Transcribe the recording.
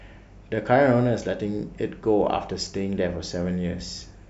the current owner is letting IT go after staying there for Seven years